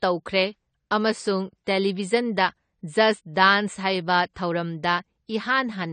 ꯇꯧꯈ꯭ꯔꯦ ꯑꯃꯁꯨꯡ ꯇꯦꯂꯤꯚꯤꯖꯟꯗ ꯖꯁꯠ ꯗꯥꯟ꯭ꯁ ꯍꯥꯢꯕ ꯊꯧꯔꯝꯗ ꯏꯍꯥꯟ ꯍꯥꯟꯅ